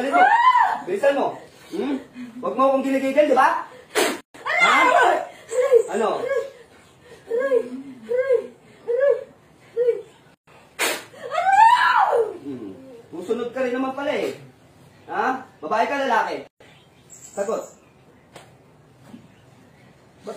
Tanggalin mo. Bilisan mo. Hmm? Huwag mo akong ginigigil, di ba? Ha? Ano? Susunod ka rin naman pala eh. Ha? Babae ka lalaki? Sagot. Ba't